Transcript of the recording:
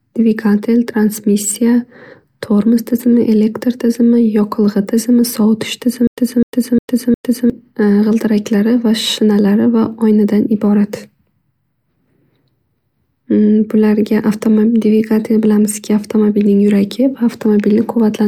dvigatel, transmissiya, tormoz tizimi, elektr tizimi yoqilgi tizimi, sovutish tizimi, g'ildiraklari, va shinalari va oynadan iborat. Bularga avtomo- dvigatel bilamizki avtomobilning yuragi va avtomobilni quvvatlantirish